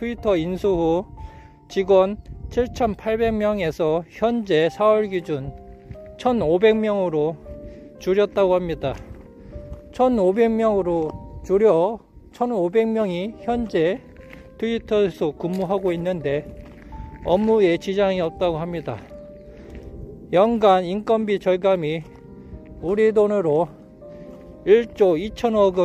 트위터 인수 후 직원 7,800명에서 현재 4월 기준 1,500명으로 줄였다고 합니다. 1,500명으로 줄여 1,500명이 현재 트위터에서 근무하고 있는데 업무에 지장이 없다고 합니다. 연간 인건비 절감이 우리 돈으로 1조 2천억